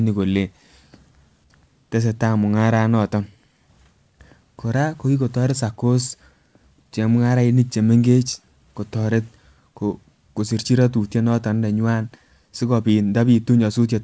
kole tesetai mungaranoton. Koraa kokikotore SACCOS chemungarainik chemenkech kotoret kosirchi rotutyet noton neywan sikopit ndopitu nyosutyet